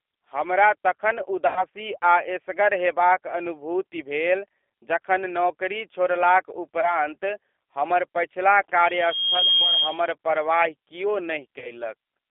हमरा तखन उदासी आ एसगर हेबाक अनुभूति भेल जखन नौकरी छोड़लाक उपरान्त हमर पछिला कार्यस्थल पर हमर परवाहि किओ नहि कैलक।